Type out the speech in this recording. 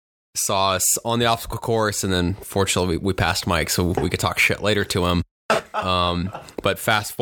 saw us on the obstacle course, and then fortunately we, we passed Mike, so we could talk shit later to him. Um, but fast